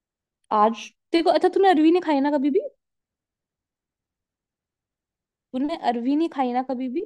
आज तेरे को अच्छा तूने अरवी नहीं खाई ना कभी भी तूने अरवी नहीं खाई ना कभी भी